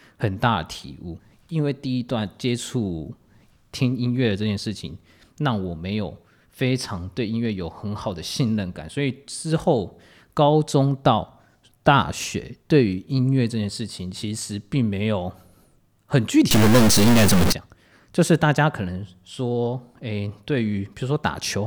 很大的体悟。因为第一段接触听音乐这件事情，让我没有非常对音乐有很好的信任感，所以之后高中到。大学对于音乐这件事情其实并没有很具体的认知，应该怎么讲？就是大家可能说，诶，对于比如说打球